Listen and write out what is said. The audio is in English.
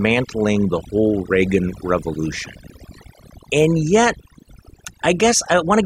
dismantling the whole Reagan revolution. And yet, I guess I want to